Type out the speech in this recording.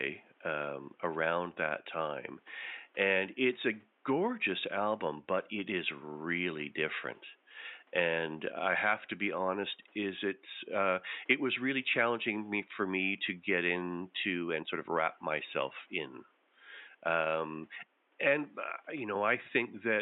um, around that time, and it's a gorgeous album, but it is really different. And I have to be honest, is it? uh, it was really challenging me for me to get into and sort of wrap myself in. Um, and uh, you know, I think that